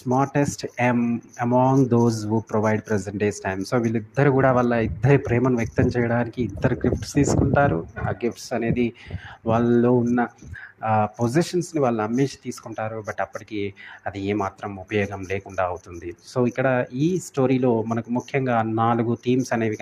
smartest M among those who provide present days time so వీళ్ళిద్దరు కూడా వాళ్ళ ఇద్దరి ప్రేమను వ్యక్తం చేయడానికి ఇద్దరు గిఫ్ట్స్ తీసుకుంటారు ఆ గిఫ్ట్స్ అనేది వాళ్ళలో ఉన్న పొజిషన్స్ని వాళ్ళు అమ్మేసి తీసుకుంటారు బట్ అప్పటికి అది ఏమాత్రం ఉపయోగం లేకుండా అవుతుంది సో ఇక్కడ ఈ స్టోరీలో మనకు ముఖ్యంగా నాలుగు థీమ్స్ అనేవి